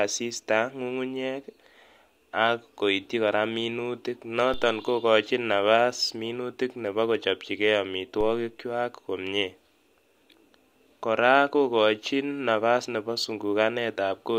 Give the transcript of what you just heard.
asista ng'ung'unyek ak koityi kora minutik, noton kokochin nabas minutik nebo kochopchikee omitwokikwak komie, kora kokochin nabas nebo sung'ukanetab